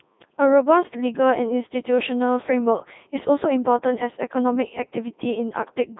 A robust legal and institutional framework is also important as economic activity in Arctic